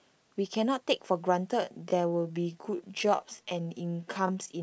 we cannot take for granted there will be good jobs and incomes in